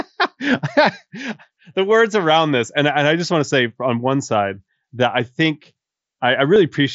the words around this, and, and I just want to say on one side that I think I, I really appreciate